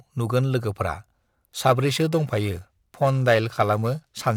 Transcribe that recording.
नुगोन लोगोफ्रा साब्रैसो दंफायो फन डाइल खालामो